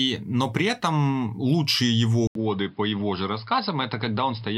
но при этом лучшие его годы, по его же рассказам, это когда он стоял